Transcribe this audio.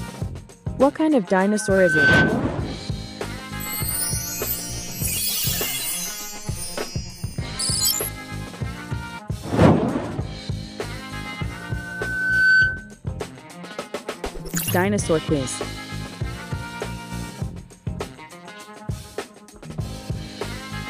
What kind of dinosaur is it? Dinosaur Quiz